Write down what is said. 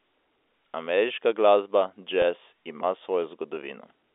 Ameriška glasba, džez, ima svojo zgodovino.